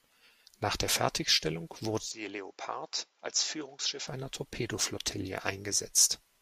Nach der Fertigstellung wurde die "Leopard" als Führungsschiff einer Torpedo-Flottille eingesetzt.